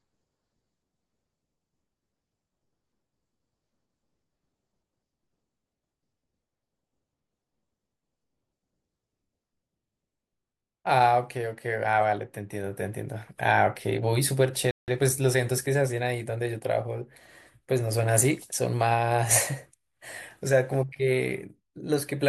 Ah, ok, ok. Ah, vale, te entiendo, te entiendo. Ah, ok. Voy súper chévere. Pues los eventos que se hacen ahí donde yo trabajo, pues no son así, son más. O sea, como que los que